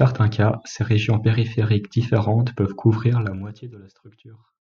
certains cas, ces régions périphériques différentes peuvent couvrir la moitié de la structure.